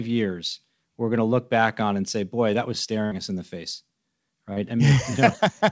years we're going to look back on and say, boy, that was staring us in the face? Right. I mean, you know,